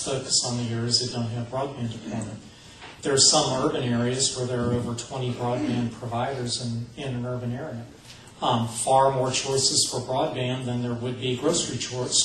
focus on the areas that don't have broadband deployment. There are some urban areas where there are over 20 broadband providers in, in an urban area um, far more choices for broadband than there would be grocery store